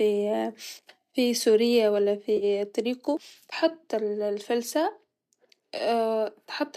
فلسفه في سوريا و لا في تريكو، تحط الفلسه تحطها